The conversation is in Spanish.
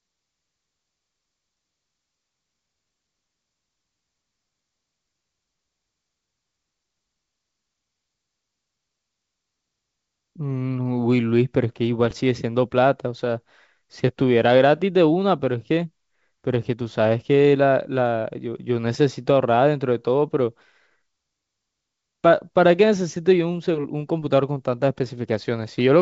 mm, uy, Luis, pero es que igual sigue siendo plata, o sea, si estuviera gratis de una, pero es que, pero es que tú sabes que la, la, yo, yo necesito ahorrar dentro de todo, Pa- ¿para qué necesito yo un, celu- un computador con tantas especificaciones? Si yo lo